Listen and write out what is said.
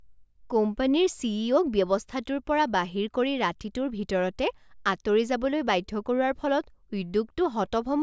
কোম্পানীৰ C E অ'ক ব্যৱস্থাটোৰ পৰা বাহিৰ কৰি ৰাতিটোৰ ভিতৰতে আঁতৰি যাবলৈ বাধ্য কৰোৱাৰ ফলত উদ্যোগটো হতভম্ব